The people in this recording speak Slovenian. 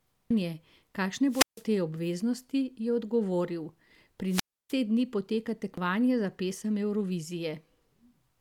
kakšne te obveznosti, je odgovoril: "Pri te dni poteka tekmovanje za pesem Evrovizije.